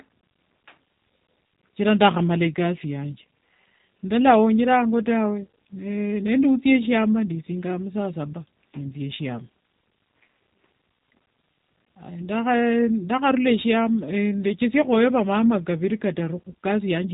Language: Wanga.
shichira ndakhamala ikasi yanje, ndalawonjere ango tawe nendi uthia shiama endisinganga mu sasaba ninzia shiama, aya nindakharula mushiama ndecheshiekhoyo vamama vashiange kaviri kataru.